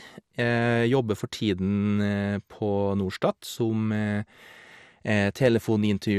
Jobber for tiden på Norstat som telefonintervjuer.